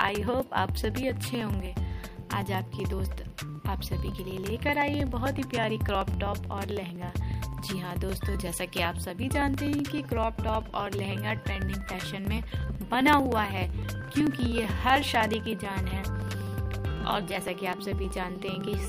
I hope आप सभी अच्छे होंगे आज आपकी दोस्त आप सभी के लिए लेकर आई है बहुत ही प्यारी क्रॉप टॉप और लहंगा जी हाँ दोस्तों जैसा कि आप सभी जानते हैं कि क्रॉप टॉप और लहंगा ट्रेंडिंग फैशन में बना हुआ है क्योंकि ये हर शादी की जान है और जैसा कि आप सभी जानते हैं कि